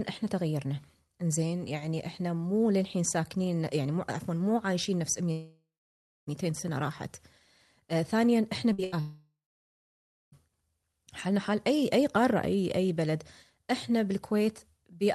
احنا تغيرنا انزين يعني احنا مو للحين ساكنين يعني مو عفوا مو عايشين نفس 100 200 سنه راحت آه ثانيا احنا بيئات حالنا حال اي اي قاره اي اي بلد احنا بالكويت بيئات